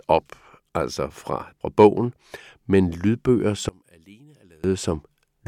op, altså fra, fra bogen, men lydbøger, som alene er lavet som